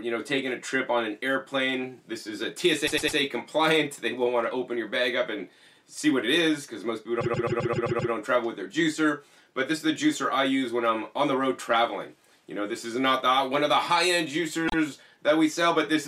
you know taking a trip on an airplane. This is a TSA compliant. They will want to open your bag up and see what it is because most people don't travel with their juicer. But this is the juicer I use when I'm on the road traveling. You know, this is not the, one of the high-end juicers that we sell, but this